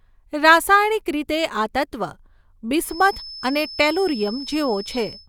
રાસાયણિક રીતે આ તત્ત્વ બિસ્મથ અને ટેલુરિયમ જેવો છે.